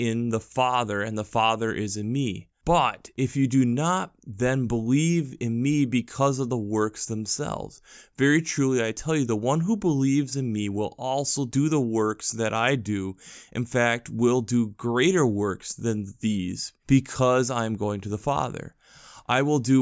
in the Father and the Father is in me. But if you do not, then believe in me because of the works themselves. Very truly, I tell you, the one who believes in me will also do the works that I do. In fact, will do greater works than these because I am going to the Father. I will do